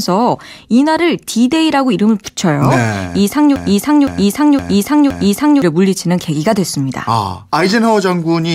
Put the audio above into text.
하면서 이날을 디데이라고 이름을 붙여요. 네. 이 상륙 독일을 물리치는 계기가 됐습니다. 아, 아이젠하워 장군이